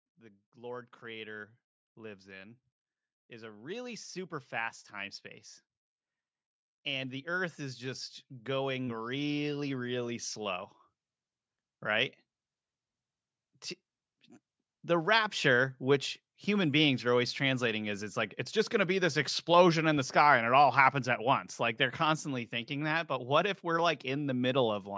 the lord creator lives in is a really super fast time space. And the earth is just going really, really slow. Right? T- the rapture, which human beings are always translating is it's like, it's just going to be this explosion in the sky and it all happens at once. Like they're constantly thinking that. But what if we're like in the middle of one